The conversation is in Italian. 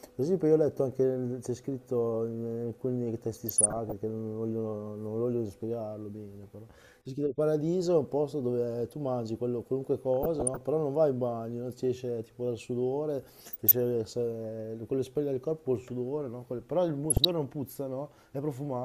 per esempio io ho letto anche, nel- c'è scritto in alcuni testi sacri, che non voglio, non voglio spiegarlo bene, però c'è scritto il paradiso è un posto dove tu mangi quello- qualunque cosa, no? Però non vai in bagno, no? Ti esce tipo dal sudore, ti esce se- quello che spoglia il corpo col sudore, no? Quel- Però il mu- sudore non puzza, no? È profumato,